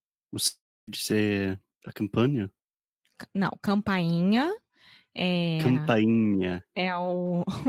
O sino dizer a campanha? Não, campainha. É, campainha. É o,